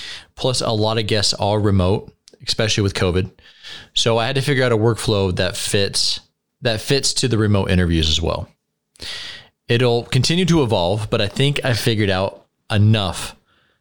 Plus, a lot of guests are remote, especially with COVID. So I had to figure out a workflow that fits that fits to the remote interviews as well. It'll continue to evolve, but I think I figured out enough